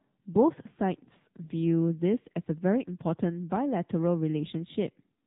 both sides view this as a very important bilateral relationship